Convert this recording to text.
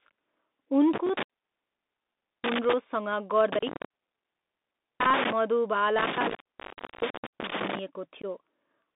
उनको मुनरोसँग गर्दै मधुबालाका भनिएको थियो